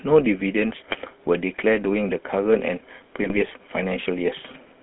no dividends were declared during the current and previous financial years